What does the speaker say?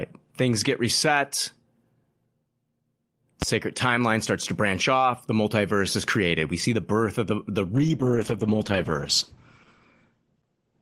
things get reset sacred timeline starts to branch off. The multiverse is created. We see the birth of the, the rebirth of the multiverse.